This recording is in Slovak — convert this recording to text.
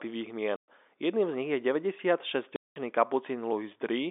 mien. Jedným z nich je 96-ročný kapucín Louis Drie,